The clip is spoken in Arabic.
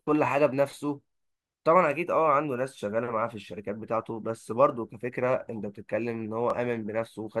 كل حاجه بنفسه طبعا اكيد اه عنده ناس شغاله معاه في الشركات بتاعته بس برضه كفكره انت بتتكلم ان هو امن بنفسه وخد